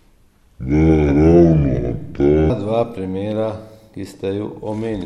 Da, ravno ta dva primera, ki ste ju omenili